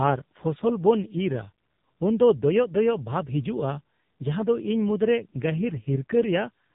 ᱟᱨ ᱯᱷᱚᱥᱚᱞ ᱵᱚᱱ ᱤᱨᱟ ᱩᱱᱫᱚ ᱫᱚᱭᱚᱜ ᱫᱚᱭᱚᱜ ᱵᱷᱟᱵᱽ ᱦᱤᱡᱩᱜᱼᱟ, ᱡᱟᱦᱟᱸ ᱫᱚ ᱤᱧ ᱢᱩᱫᱽᱨᱮ ᱜᱟᱹᱦᱤᱨ ᱦᱤᱨᱠᱟᱹ ᱨᱮᱭᱟᱜ